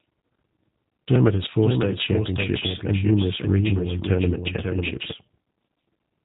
Dermott has four state championships and numerous regional and tournament championships.